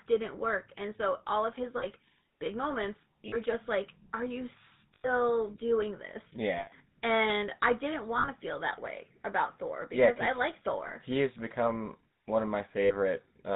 didn't work. And so all of his like big moments, you're just like, are you still doing this? Yeah. And I didn't want to feel that way about Thor because yeah, I like Thor. He has become one of my favorite